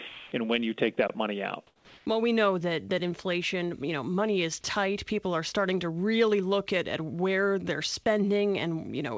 and when you take that money out. Well, we know that that inflation, you know, money is tight. People are starting to really look at, at where they're spending and, you know,